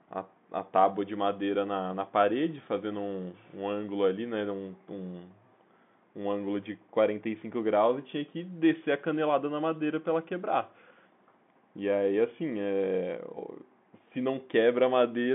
a, a tábua de madeira na, na parede, fazendo um, um ângulo ali, né? Um, um, um ângulo de 45 graus e tinha que descer a canelada na madeira pra ela quebrar. E aí, assim, é... se não quebra a madeira,